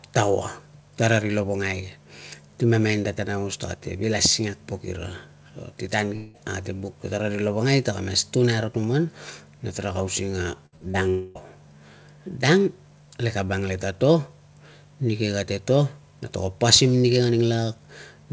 taua. Tara ri lovongai ti mamain ta tan aungos, ta kate bil asingak pok ira. Ti tan ate buk ta tara ri lovongai taka mas tun aro tuman na taraka using a dang Dang lekabang le ta to, nike kate to na to pasim nike nganing lakak, na